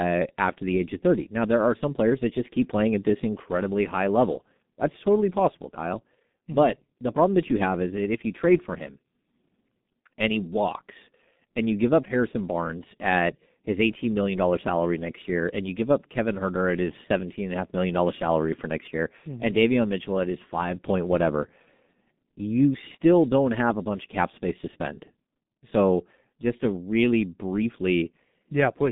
uh, after the age of 30. Now, there are some players that just keep playing at this incredibly high level. That's totally possible, Kyle. Mm-hmm. But the problem that you have is that if you trade for him and he walks and you give up Harrison Barnes at his $18 million salary next year and you give up Kevin Huerter at his $17.5 million salary for next year mm-hmm. and Davion Mitchell at his five point whatever, you still don't have a bunch of cap space to spend. So, just to really briefly yeah, please.